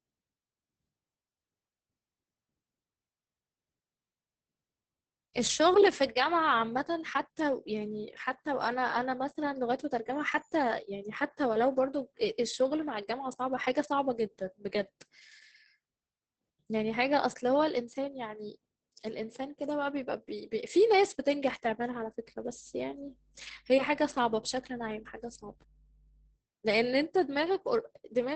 الشغل في الجامعة عامة حتى يعني حتى وأنا أنا مثلا لغات وترجمة حتى يعني حتى ولو برضو الشغل مع الجامعة صعبة حاجة صعبة جدا بجد يعني حاجة أصل هو الإنسان يعني الإنسان كده بقى بيبقى بي بي في ناس بتنجح تعملها على فكرة بس يعني هي حاجة صعبة بشكل عام حاجة صعبة لان انت دماغك دماغك